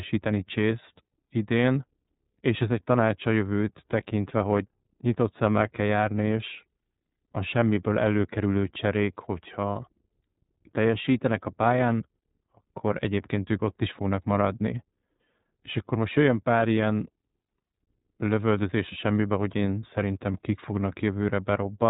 Chase-t idén, és ez egy tanács a jövőt tekintve, hogy nyitott szemmel kell járni, és a semmiből előkerülő cserék, hogyha teljesítenek a pályán, akkor egyébként ők ott is fognak maradni. És akkor most jöjjön pár ilyen lövöldözés a semmibe, hogy én szerintem kik fognak jövőre berobbanni.